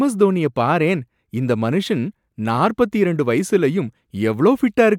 S தோனிய பாரேன், இந்த மனுஷன் நாற்பத்து இரண்டு வயசுலயும் எவ்ளோ ஃபிட்டா